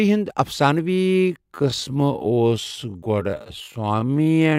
ہُند افسانوی قسمہٕ اوس گوٚڈٕ سوامی